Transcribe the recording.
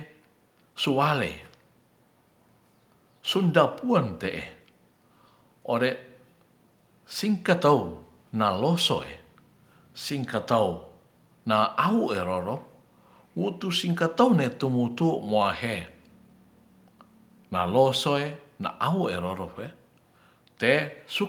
sunwalei sundapuan te'e ore singkatow nalosoe singkatau na awue roro watusingkatau ne tumutu muahe nalosoe na awu na rorofe te